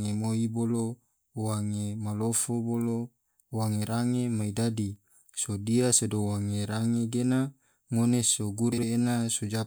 wange moi bolo wange malofo bolo wange range mai dadi, sodia sado wange range gena ngone so gure ena so japu